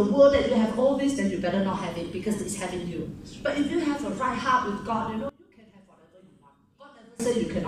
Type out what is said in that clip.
world that you have all this, then you better not have it because it's having you. But if you have a right heart with God, you know, you can have whatever you want. God never said you cannot